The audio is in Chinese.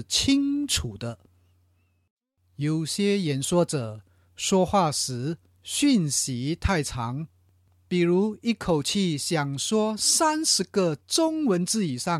清楚的。有些演说者说话时讯息太长，比如一口气想说三十个中文字以上，